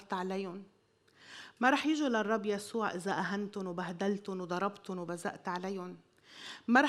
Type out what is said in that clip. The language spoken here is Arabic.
عليهم ما رح يجوا للرب يسوع إذا أهنتن وبهدلتن وضربتن وبزقت عليهم ما